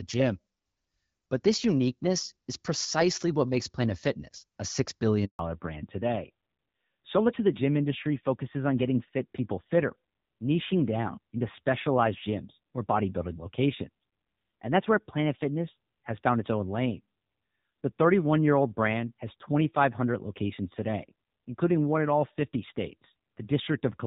the gym. But this uniqueness is precisely what makes Planet Fitness a $6 billion brand today. So much of the gym industry focuses on getting fit people fitter, niching down into specialized gyms or bodybuilding locations. And that's where Planet Fitness has found its own lane. The 31 year old brand has 2,500 locations today, including one in all 50 states, the District of